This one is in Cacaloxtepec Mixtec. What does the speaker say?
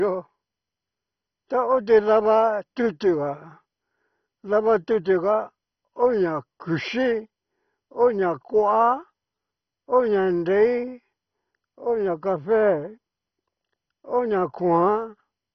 yó ta ho tu daba tutuga, taba tutuga ho ña kuchíi, ho ña koa, ho ña nrei, ho ña cafe, ho ña kuan,